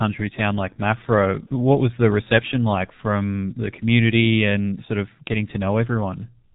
country town like Maffra? What was the reception like from the community and sort of getting to know everyone?